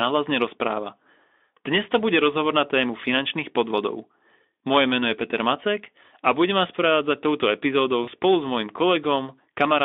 nahlasne rozpráva. Dnes to bude rozhovor na tému finančných podvodov. Moje meno je Peter Macek a budem vás prevádzať touto epizódou spolu s mojim kolegom, kamarátom